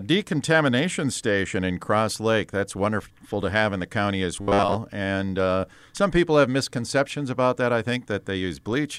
decontamination station in Cross Lake, that's wonderful to have in the county as well. And uh, some people have misconceptions about that, I think, that they use bleach